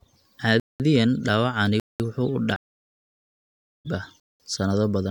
Caadiyan dhaawacani wuxuu u dhacaa ah, sanado badan.